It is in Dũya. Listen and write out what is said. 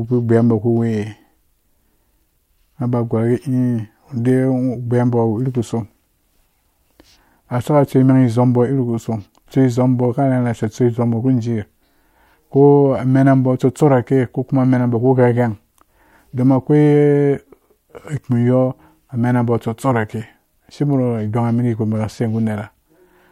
kpukpi agbaiyabo awu iriku songh asaka atsu izɔɔmbo karharha use tsu zɔɔmbo kujiir ko amena ba tsosora ke ko menaba awu ku gheen ghween-domin akoi ikpu yɔɔ amena a tsosorak shibo ri donghmen yiye boki sei gu a nera